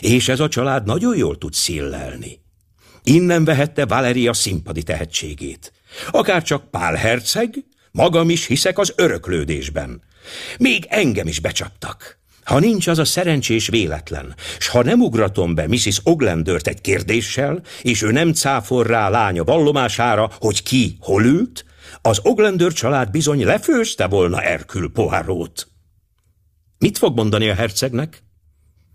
és ez a család nagyon jól tud szillelni. Innen vehette Valeria színpadi tehetségét. Akár csak Pál Herceg, Magam is hiszek az öröklődésben. Még engem is becsaptak. Ha nincs az a szerencsés véletlen, s ha nem ugratom be Mrs. Oglendört egy kérdéssel, és ő nem cáfor rá lánya vallomására, hogy ki hol ült, az Oglendör család bizony lefőzte volna Erkül pohárót. Mit fog mondani a hercegnek?